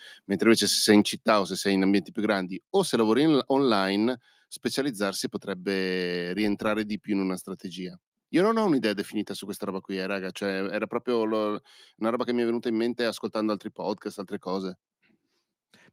mentre invece se sei in città o se sei in ambienti più grandi o se lavori in, online, specializzarsi potrebbe rientrare di più in una strategia. Io non ho un'idea definita su questa roba qui, eh, raga, cioè era proprio lo, una roba che mi è venuta in mente ascoltando altri podcast, altre cose.